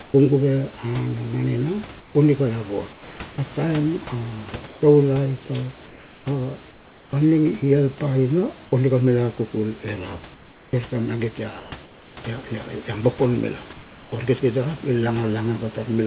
vung guve a na mani na kondi ka ia vot. A taem a taulai a ning i el pa aina kondi ka mila arkukul i rap, kir ta magit ia ia ia bokon mila. A urkitikiti rap ilangalanga ka tar mila,